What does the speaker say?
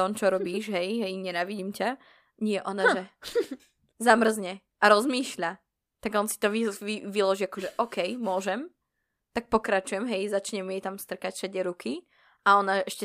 čo robíš, hej, hej, nenavidím ťa. Nie, ona, že zamrzne a rozmýšľa. Tak on si to vy, vy, vyloží akože OK, môžem tak pokračujem, hej, začnem jej tam strkať všade ruky a ona ešte